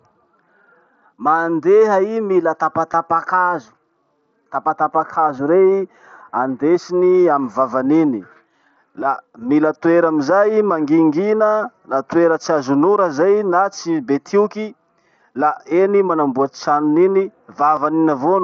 mandeha i mila tapatapakazo. Tapatapakazo rey andesiny amy vavany iny. La mila toera amizay i mangingina, na toera tsy azon'ora zay na tsy be tioky, la eny i manamboatry tranon'iny. Vavany iny avao